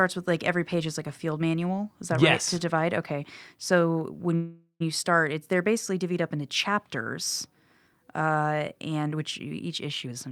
starts with like every page is like a field manual. Is that yes. right? To divide. Okay, so when you start, it's they're basically divvied up into chapters uh, and which each issue is essentially